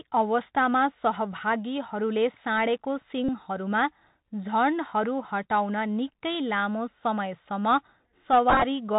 अवस्थामा सहभागीहरूले साँढेको सिङहरूमा झन्डहरू हटाउन निकै लामो समयसम्म सवारी